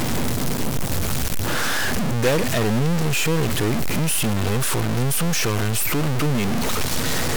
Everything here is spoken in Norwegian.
Der er mindre kjøretøy usynlige for den som kjører stor doning.